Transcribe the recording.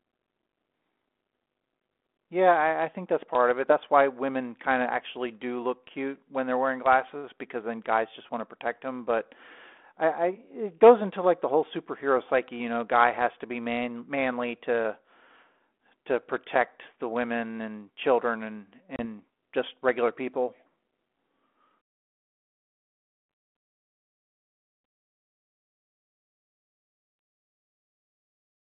yeah, I, I think that's part of it. That's why women kind of actually do look cute when they're wearing glasses because then guys just want to protect them. But I, I it goes into like the whole superhero psyche. You know, guy has to be man manly to to protect the women and children and and just regular people.